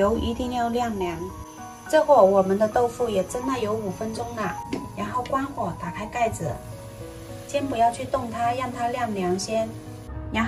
油一定要晾凉。这会我们的豆腐也蒸了有五分钟了，然后关火，打开盖子，先不要去动它，让它晾凉先。然